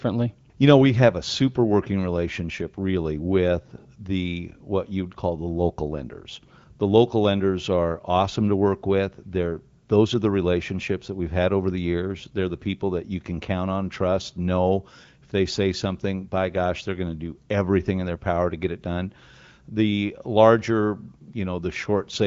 differently? You know, we have a super working relationship really with the what you'd call the local lenders. The local lenders are awesome to work with. They're those are the relationships that we've had over the years. They're the people that you can count on, trust, know. If they say something, by gosh, they're going to do everything in their power to get it done. The larger, you know, the short